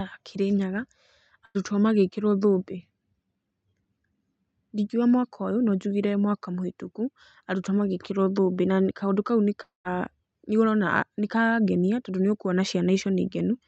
ya Kĩrĩnyaga arutwo magĩkĩrwo thũmbĩ, ndingiuga mwaka ũyũ no njugire mwaka mũhitũku, arutwo magĩkĩrwo thũmbĩ na kaũndũ kau nĩ karangenia tondũ nĩ ũkuona ciana icio nĩ ngenu,